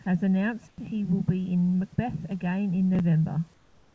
has announced he will be in Macbeth again in November!